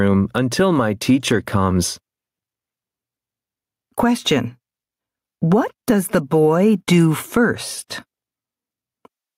until my teacher comes. Question What does the boy do first?